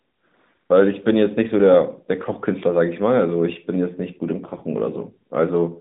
Weil ich bin jetzt nicht so der, der Kochkünstler, sage ich mal. Also ich bin jetzt nicht gut im Kochen oder so. Also